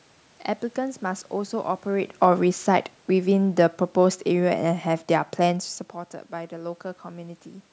applicants must also operate or reside within the proposed area and have their plans supported by the local community